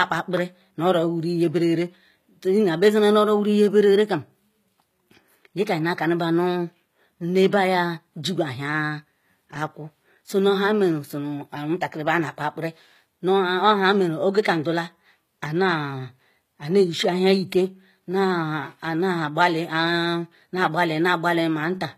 kpa-akpa-akper nu oro wuri nye-berere Ihena bezile nu-oro-wuri nyeberekam. nyeka yekanuba nu nnebaya jigwo awhi aku so nonhu nmeru so omutakiriba na-akpa-akpa-akperi. Oha meru ogekam dula adina aneyisiawhuanyi Ike ane-agbali nagbali nmanta